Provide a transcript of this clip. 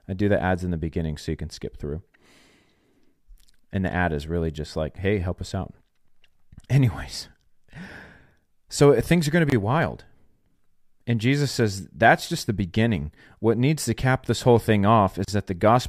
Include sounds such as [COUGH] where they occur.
I do the ads in the beginning so you can skip through. And the ad is really just like, hey, help us out. [LAUGHS] Anyways, so things are going to be wild. And Jesus says that's just the beginning. What needs to cap this whole thing off is that the gospel